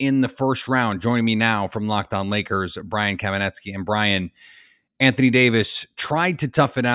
in the first round. Joining me now from Locked On Lakers, Brian Kamenetsky. And Brian, Anthony Davis tried to tough it